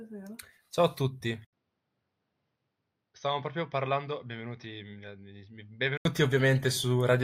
stasera. Ciao a tutti. Stavamo proprio parlando, benvenuti, benvenuti ovviamente su Radio